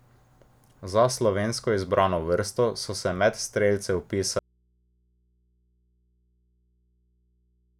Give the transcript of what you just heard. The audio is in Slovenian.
Za slovensko izbrano vrsto so se med strelce vpisali